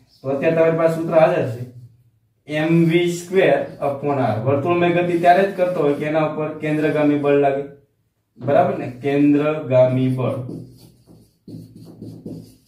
તો અત્યારે તમારી પાસે સૂત્ર હાજર છે M V square upon R વર્તુળ મેં ગતિ ત્યારે જ કરતો હોય કે એના ઉપર કેન્દ્રગામી બળ લાગે બરાબર ને કેન્દ્રગામી બળ